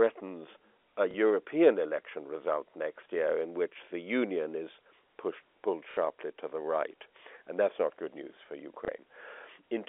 threatens a European election result next year in which the Union is pushed, pulled sharply to the right. And that's not good news for Ukraine. In